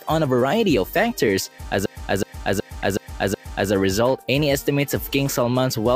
on a variety of factors. As a result, any estimates of King Salman's wealth